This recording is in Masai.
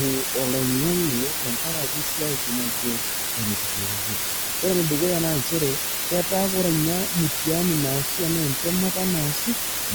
oloing'ang'e tenkaraki esiai najo ene teknolojia ore ene dukuya naa nchere ketaa ore mtihani naasi anaa entemata naasi,